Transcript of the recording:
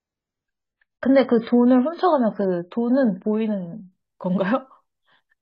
근데 그 돈을 훔쳐가면 그 돈은 보이는 건가요?